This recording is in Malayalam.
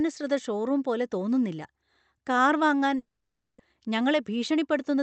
ഷോറൂം പോലെ തോന്നുന്നില്ല . കാർ വാങ്ങാൻ ഞങ്ങളെ ഭീഷണിപ്പെടുത്തുന്നത്എന്തിനാ?